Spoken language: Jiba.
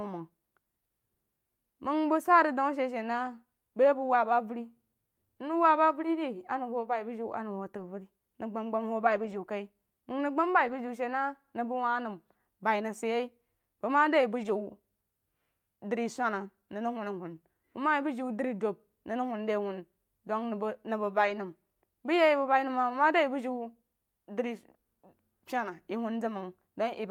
məng, məng bəng suh rig dəu a shi she na bəi a bəng wab a avəri nəng wab avəri ri nən wu vai muju a na’n wu tag avəri nən gbam gbam wu bai muji kai məng nəng gbam muji she na nəng məng wa nəm bəng ma di yi muju dri-swana nəng rig wum he wun bəng ma yi muju dri-dub nəng rig wun de wun dug nəng bəng bai nəm bāi yi a yi bəng bai nəm bam bəng de yi muju